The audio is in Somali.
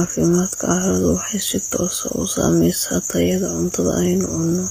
Caafimaadka carradu waxay si toos ah u saamaysaa tayada cuntada aynu cunno.